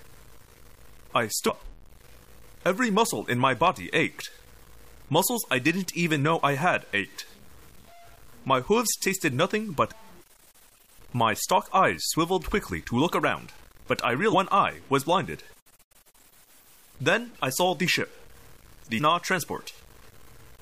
I stood up. Every muscle in my body ached. Muscles I didn't even know I had ached. My hooves tasted nothing but My stalk eyes swiveled quickly to look around, but I realized one eye was blinded. Then I saw the ship, the Na transport.